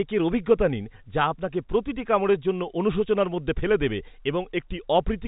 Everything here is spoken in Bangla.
কেকের অভিজ্ঞতা নিন, যা আপনাকে প্রতিটি কামড়ের জন্য অনুশোচনার মধ্যে ফেলে দেবে এবং একটি অপ্রীতিকর